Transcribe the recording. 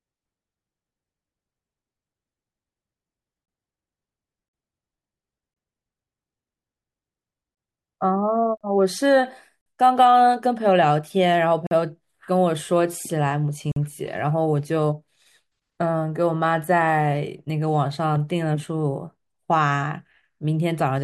哦，我是刚刚跟朋友聊天，然后朋友跟我说起来母亲节，然后我就嗯给我妈在那个网上订了束花，明天早上就